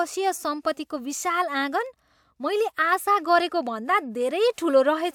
आवासीय सम्पत्तीको विशाल आँगन मैले आशा गरेको भन्दा धेरै ठुलो रहेछ